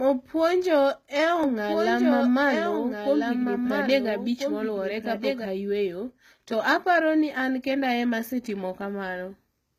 puonjo e ong'ala mamalo kuom higni 35 maluore kapok ayueyo to aparo ni an kenda em asetimo kamano